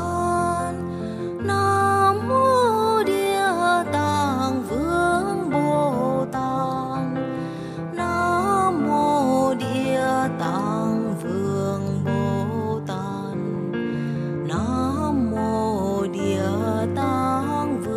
tan nam mô địa tạng vương bồ tát nam mô địa tạng vương bồ tát nam mô địa tạng